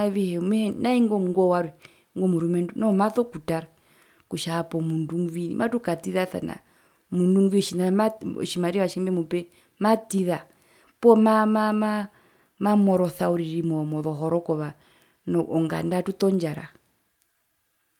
avihe mehee nai ngo warwe ingo warwe ingo murumendu noho maso kutara kutja hapo mundu ngwi matukatizasana omundu ngwiotjimariva tjimbemupe matiza poo ma ma mamorosa uriri mozohorokova onganda atuto ndjara.